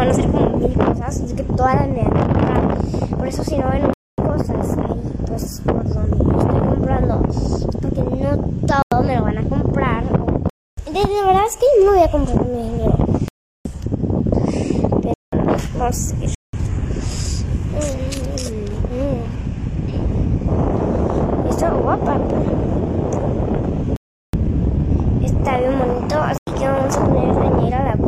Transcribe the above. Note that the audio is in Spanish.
van a ser como mil cosas. Así que toda la. me van a comprar. Por eso, si no ven unas cosas ahí, pues por donde estoy comprando. Porque no todo me lo van a comprar. de, verdad es que no voy a comprar mi dinero. Pero bueno, vamos a seguir. Esto es guapa. Está bien bonito, así que vamos a poner a a la